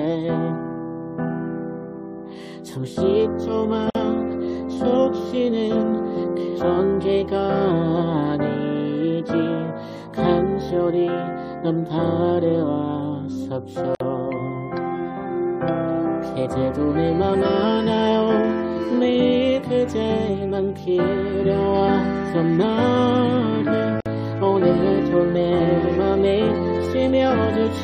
잠시 조만 속시는 그런 개가 아니지 간절히 난 바래왔었죠 그대도 내 맘에 길에 와서 말해 오늘도 내 맘에 스며들